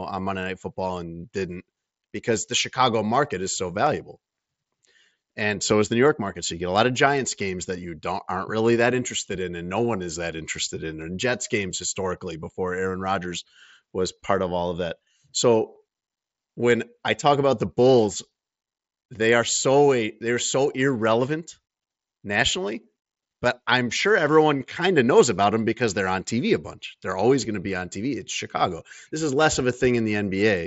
on Monday Night Football and didn't because the Chicago market is so valuable. And so is the New York market. So you get a lot of Giants games that you don't aren't really that interested in, and no one is that interested in, and Jets games historically before Aaron Rodgers was part of all of that. So when I talk about the Bulls, they are so they're so irrelevant nationally, but I'm sure everyone kind of knows about them because they're on TV a bunch. They're always going to be on TV. It's Chicago. This is less of a thing in the NBA